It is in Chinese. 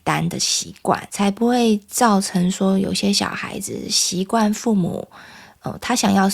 单的习惯，才不会造成说有些小孩子习惯父母，呃，他想要